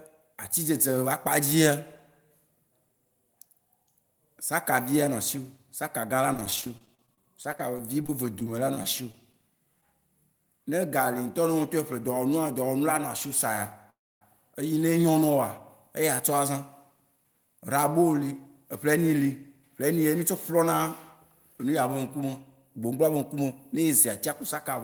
atsi dzedze be akpa dzia, sakavi anɔ asiwò, sakagã anɔ asiwò. Sakavi be evedome la nɔ asiwò. Ne ega li ŋutɔ ye wò ŋutɔ eƒle dɔwɔnu wóa, dɔwɔnu la nɔ asiwò saya. Eyi ne nyo ne wòa, eye atsɔ azã. Rabot li, li, ye mí tsɔ ƒlɔ na nuya be ŋkume. Gblongbloa be ŋkume. Ne eze atsia ku saka